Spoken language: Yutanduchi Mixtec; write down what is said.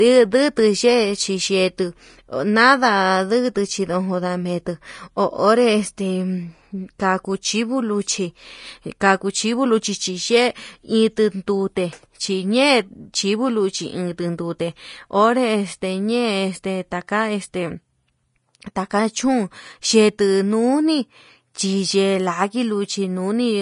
ndidutu xhe ixhetu onada ndutu xhinujonda, ndametu ho onré nde kaku chivu nduchi kaku chivo'o luchi xhiye ituu ndute, chiñe'e chivo luchí tindute onre este ñe'e este taka este, taka chún yete nuni chiye'e laguilu nuchi nuni